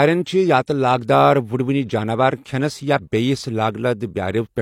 بیٛارٮ۪ن چھِ یا تہِ لاگدار وُڑؤنہِ جاناوار کھٮ۪نس یا بییِس لاگہٕ لد بیٛارِ